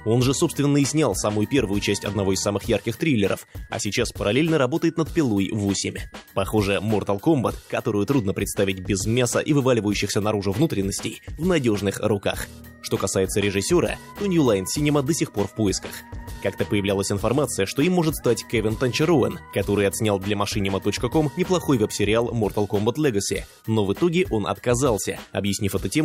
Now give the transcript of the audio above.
Он же, собственно, и снял самую первую часть одного из самых ярких триллеров, а сейчас параллельно работает над «Пилой 8». Похоже, Mortal Kombat, которую трудно представить без мяса и вываливающихся наружу внутренностей, в надежных руках. Что касается режиссера, то New Line Cinema до сих пор в поисках. Как-то появлялась информация, что им может стать Кевин Танчаруэн, который отснял для Machinima.com неплохой веб-сериал Mortal Kombat Legacy, но в итоге он отказался, объяснив это тем,